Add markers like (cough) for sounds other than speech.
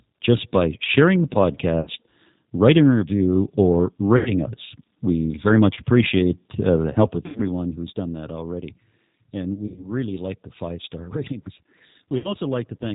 just by sharing the podcast, writing a review, or rating us. We very much appreciate uh, the help of everyone who's done that already and we really like the five star (laughs) ratings. We'd also like to thank